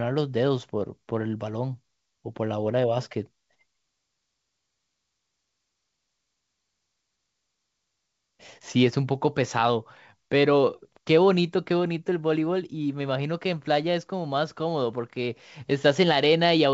los dedos por, por el balón o por la bola de básquet. Sí, es un poco pesado, pero qué bonito, qué bonito el voleibol y me imagino que en playa es como más cómodo porque estás en la arena y aún